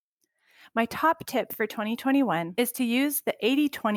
My top tip for 2021 is to use the 80 20